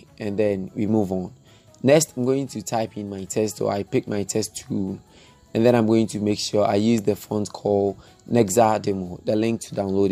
and then we move on. Next, I'm going to type in my text, so I pick my text tool and then I'm going to make sure I use the font called Nexa Demo, the link to download